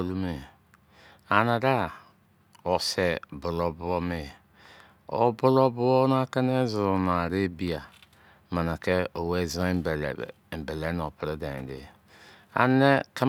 tolumo ye ane gba o se bulou bo me obulou bo na kene zin na ke ebi ya eme ne ko we ezon bele bele ne pre de me ya ane keme